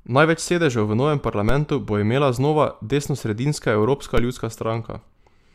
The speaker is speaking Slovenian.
Največ sedežev v novem parlamentu bo imela znova desnosredinska Evropska ljudska stranka.